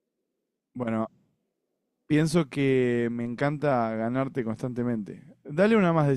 Bueno, pienso que me encanta ganarte constantemente. Dale una más de